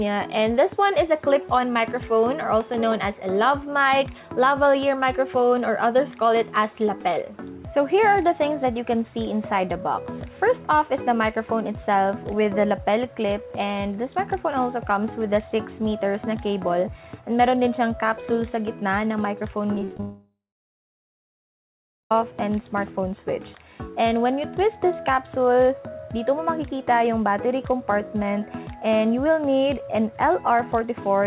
niya. And this one is a clip-on microphone or also known as a lav mic, lavalier microphone, or others call it as lapel. So here are the things that you can see inside the box. First off is the microphone itself with the lapel clip and this microphone also comes with a 6 meters na cable and meron din siyang capsule sa gitna ng microphone mismo off, and smartphone switch. And when you twist this capsule, dito mo makikita yung battery compartment and you will need an LR44